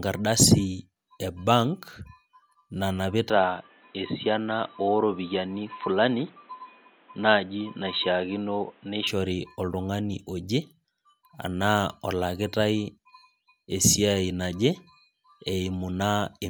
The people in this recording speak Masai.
enkardasi e bank nanapita esiana o iropiani fulani, naaji naishaakino neishori oltung'ani oje, anaa elakitai eimu esiai naje